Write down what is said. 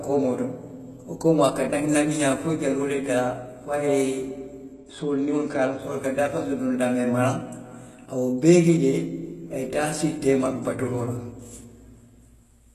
koomoo to, koomaa a ka nakiŋ nakiŋ ňaamiŋ fo jaloolu ye taa fo a ye soondiŋolu ka a la, a soolata feŋolu minnu la si duŋ noo daamiŋ i ye maraŋ. A ye wo bee ki jee. A ye taa sii teema baturoo la.